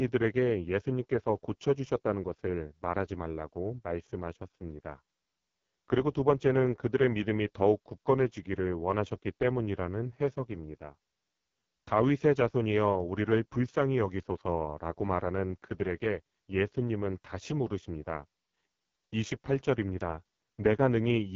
이들에게 예수님께서 고쳐주셨다는 것을 말하지 말라고 말씀하셨습니다. 그리고 두 번째는 그들의 믿음이 더욱 굳건해지기를 원하셨기 때문이라는 해석입니다. 다윗의 자손이여 우리를 불쌍히 여기소서라고 말하는 그들에게 예수님은 다시 물으십니다. 28절입니다. 내가 능히